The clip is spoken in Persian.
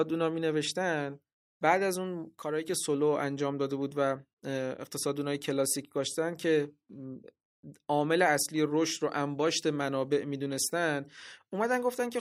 دونا می نوشتن بعد از اون کارهایی که سولو انجام داده بود و اقتصادونای کلاسیک داشتن که عامل اصلی رشد رو انباشت منابع میدونستن اومدن گفتن که